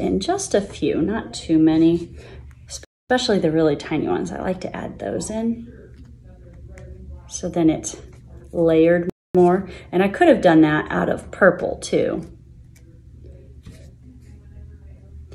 in, just a few, not too many, especially the really tiny ones. I like to add those in. So then it's layered more. And I could have done that out of purple too.